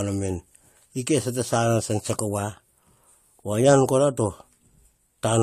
nom veni. Nikia sata sanana ka tsiako va. Po ean kora to tamon